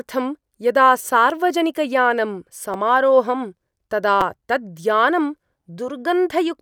यदा सार्वजनिकयानम् समारोहम् तदा तद्यानं दुर्गन्धयुक्तं